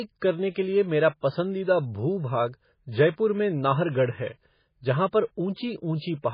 करने के लिए मेरा पसंदीदा भू भाग जयपुर में नाहरगढ़ है जहां पर ऊँची ऊँची